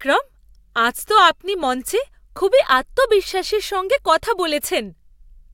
বিক্রম! আজ তো আপনি মঞ্চে খুবই আত্মবিশ্বাসের সঙ্গে কথা বলেছেন!